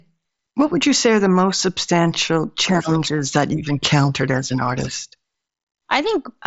What would you say are the most substantial challenges that you've encountered as an artist? I think,